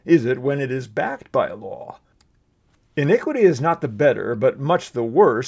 is it when it is backed by a law? Iniquity is not the better, but much the worse